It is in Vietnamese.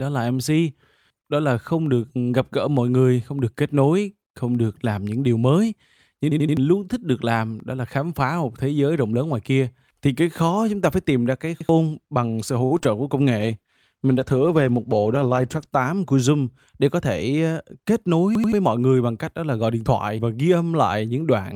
đó là MC, đó là không được gặp gỡ mọi người, không được kết nối, không được làm những điều mới. Những điều mình luôn thích được làm đó là khám phá một thế giới rộng lớn ngoài kia thì cái khó chúng ta phải tìm ra cái khôn bằng sự hỗ trợ của công nghệ mình đã thử về một bộ đó là Live 8 của Zoom để có thể ờ, kết nối với mọi người bằng cách đó là gọi điện thoại và ghi âm lại những đoạn